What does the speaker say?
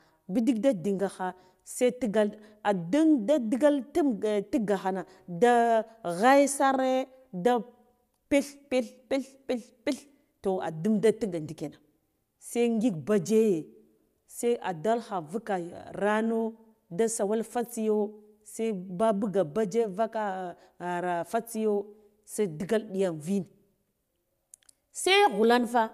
bidit da dingakha se digal adun da digal da tikgakha na da ghaya sare da pelth pelth pelth pelth pelth toh adum ta tiga ndikina se ngik bayeye se adalkha vuka rano da gawal fatsiyo se ba buga baje vuka fatsiyo se digal ɗiya vine se ghulanfa